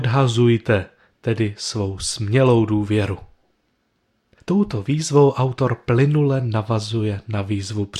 Neodhazujte tedy svou smělou důvěru. Touto výzvou autor plynule navazuje na výzvu